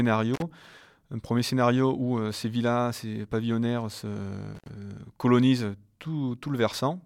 scénarios un premier scénario où euh, ces villas, ces pavillonnaires se colonisent tout, le versant